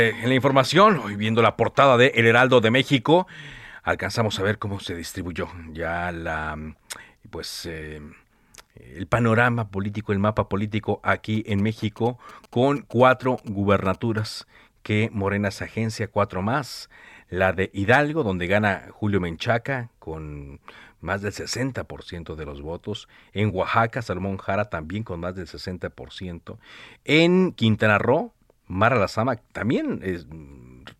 en la información, hoy viendo la portada de El Heraldo de México, alcanzamos a ver cómo se distribuyó ya la, pues, eh, el panorama político, el mapa político aquí en México, con cuatro gubernaturas que Morena agencia, cuatro más. La de Hidalgo, donde gana Julio Menchaca con más del 60% de los votos. En Oaxaca, Salmón Jara también con más del 60%. En Quintana Roo, Mara Lazama también